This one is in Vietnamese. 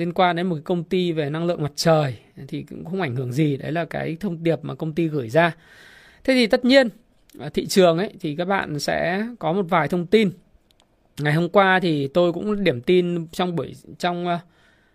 liên quan đến một cái công ty về năng lượng mặt trời thì cũng không ảnh hưởng gì đấy là cái thông điệp mà công ty gửi ra thế thì tất nhiên thị trường ấy thì các bạn sẽ có một vài thông tin ngày hôm qua thì tôi cũng điểm tin trong buổi trong ờ,